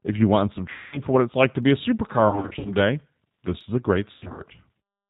If you want some for what it's like to be a supercar owner someday, this is a great start.